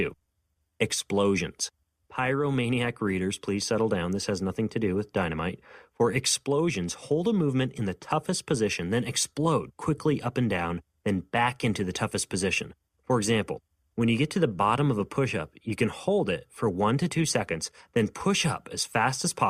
explosions. Pyromaniac readers, please settle down. This has nothing to do with dynamite. For explosions, hold a movement in the toughest position, then explode quickly up and down, then back into the toughest position. For example, when you get to the bottom of a push up, you can hold it for one to two seconds, then push up as fast as